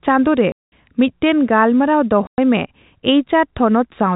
ᱪᱟᱸᱫᱳ ᱨᱮ ᱢᱤᱫᱴᱟᱝ ᱜᱟᱞᱢᱟᱨᱟᱣ ᱫᱚᱦᱚᱭ ᱢᱮ ᱮᱭᱪᱹ ᱟᱨᱹ ᱛᱷᱚᱱᱚᱛ